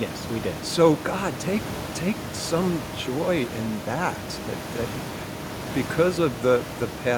Yes, we did. So God, take take some joy in that. That that because of the the path